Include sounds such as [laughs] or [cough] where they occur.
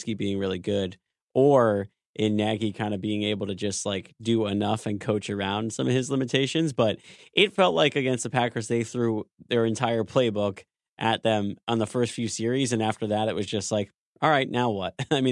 being really good, or in Nagy kind of being able to just like do enough and coach around some of his limitations. But it felt like against the Packers, they threw their entire playbook at them on the first few series, and after that, it was just like, all right, now what? [laughs] I mean,